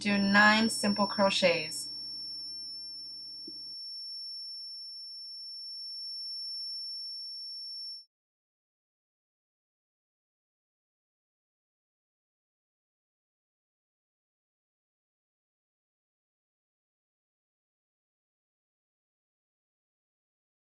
do nine single crochets.